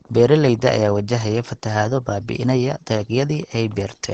Beeraleyda ayaa wajahaya fatahaado baabi�inaya dalagyadii ay beerteen.